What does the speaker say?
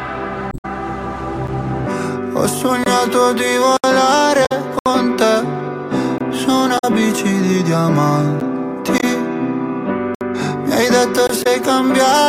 di volare con te su una bici di diamanti. Mi hai detto sei cambiato,